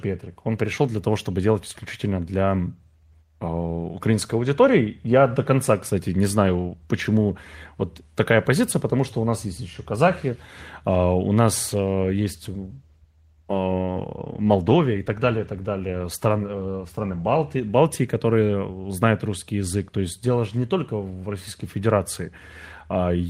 Петрик, он пришел для того, чтобы делать исключительно для э, украинской аудитории. Я до конца, кстати, не знаю, почему вот такая позиция, потому что у нас есть еще казахи, э, у нас э, есть Э, Молдове и так далее, и так далее, стран, э, страны Балти, Балтии, которые знают русский язык. То есть дело же не только в Российской Федерации. А